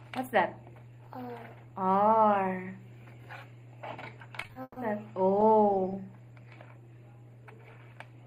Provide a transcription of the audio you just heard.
What's that? R. What's oh. that? O.